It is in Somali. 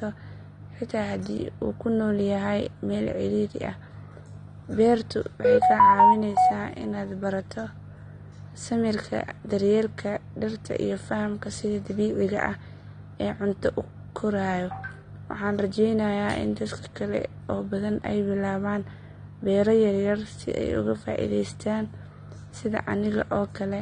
xitaa haddii uu ku nool yahay meel cidhiidhi ah. Beertu waxay kaa caawinaysaa in aad barato samirka, daryeelka dhirta iyo fahamka sida dabiiciga ah ee cunto u koraayo. Waxaan rajeynayaa in dadka kale oo badan ay bilaabaan beero yaryar si ay uga faa’iideystaan sida aniga oo kale.